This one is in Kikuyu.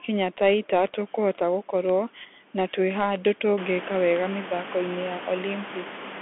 tũgĩkinya taita tũkũhota gũkorwo ....na twĩhandũ tũngĩĩka wega mĩthako-inĩ ya olympics.